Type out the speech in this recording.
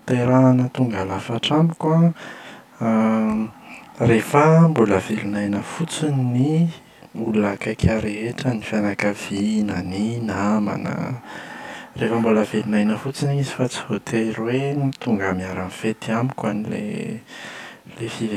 nahaterahana tonga lafatra amiko an rehefa mbola velon’aina fotsiny ny olona rehetra akaiky ahy rehetra: ny fianakaviana, ny namana. Rehefa velon’aina fotsiny izy fa tsy voatery hoe n- tonga niara nifety amiko an’ilay ilay